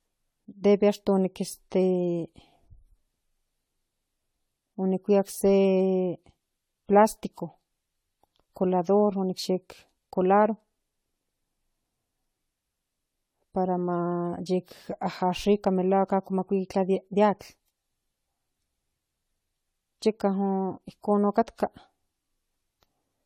debe achto este onicuicak se plástico colador onicyec colaro para mac yec aashica malahuac amitla ma cuica de hatl yica icon ocatca